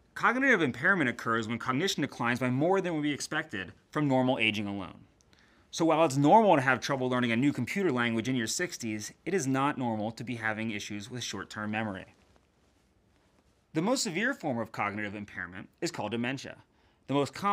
Cognitive impairment occurs when cognition declines by more than would be expected from normal aging alone. So while it's normal to have trouble learning a new computer language in your 60s, it is not normal to be having issues with short-term memory. The most severe form of cognitive impairment is called dementia. The most common